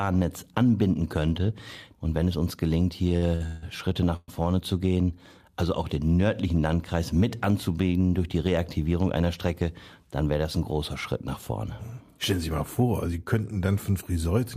Bahnnetz anbinden könnte. Und wenn es uns gelingt, hier Schritte nach vorne zu gehen, also auch den nördlichen Landkreis mit anzubinden durch die Reaktivierung einer Strecke, dann wäre das ein großer Schritt nach vorne. Stellen Sie sich mal vor, Sie könnten dann von Friseut